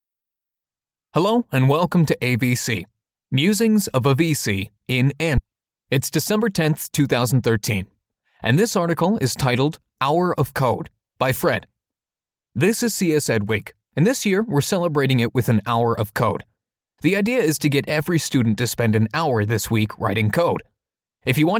Hello, and welcome to AVC Musings of a VC in NYC. It's December 10th, 2013, and this article is titled Hour of Code by Fred. This is CS Ed Week, and this year we're celebrating it with an hour of code. The idea is to get every student to spend an hour this week writing code. If you want